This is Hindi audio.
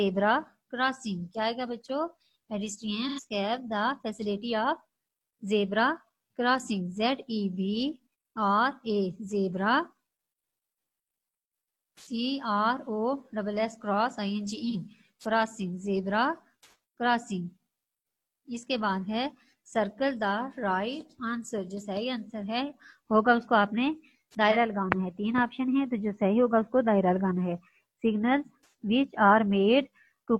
जेबरा क्रॉसिंग क्या आएगा बच्चों pedestrians have the facility of zebra crossing z e b r a zebra C R O double -S, cross I N G ji crossing zebra crossing इसके बाद है सर्कल द राइट आंसर जो सही आंसर है होगा उसको आपने दायरा लगाना है तीन ऑप्शन है तो जो सही होगा उसको दायरा लगाना है signal which are made to